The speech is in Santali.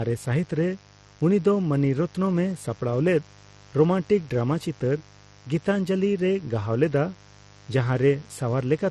ᱟᱨᱮ ᱥᱟᱦᱤᱛ ᱨᱮ, ᱩᱱᱤᱫᱚ ᱢᱚᱱᱤ ᱨᱚᱛᱱᱚᱢ ᱼᱮ ᱥᱟᱯᱲᱟᱣᱞᱮᱫ ᱨᱳᱢᱟᱱᱴᱤᱠ ᱰᱨᱟᱢᱟ ᱪᱤᱛᱟᱹᱨ ᱜᱤᱛᱟᱧᱡᱚᱞᱚ ᱨᱮᱭ ᱜᱟᱦᱟᱣ ᱞᱮᱫᱟ, ᱡᱟᱦᱟᱸ ᱨᱮ ᱥᱟᱣᱟᱨ ᱞᱮᱠᱟᱛᱮ